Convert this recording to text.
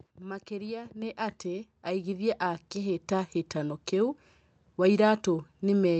Makĩrĩra nĩ atĩ aigithia a kĩhĩtahĩtano kĩu- Wairatũ